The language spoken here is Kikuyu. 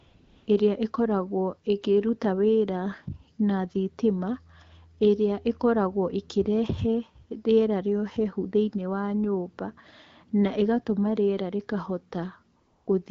ĩrĩa ĩkoragwo ĩkĩruta wĩra na thitima, ĩrĩa ĩkoragwo ĩkĩrehe rĩera rĩa ũhehu thĩinĩ wa nyũmba, na ũgatũma rĩera rĩkahota gũthiĩ